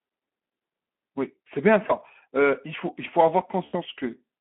oui. C'est bien ça. Euh, il faut, il faut avoir conscience que